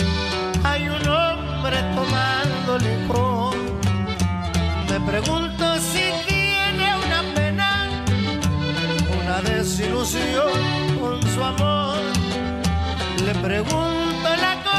con su amor. Le pregunto la